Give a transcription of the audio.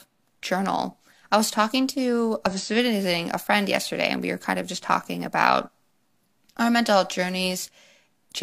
journal I was talking to, I was visiting a friend yesterday, and we were kind of just talking about our mental health journeys.